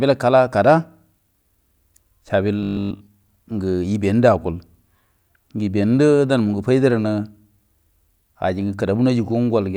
kala kada sabul nge ibindu akul nge ibandu dan mun gu fai daranna aji nge kodabu nachigu nge gol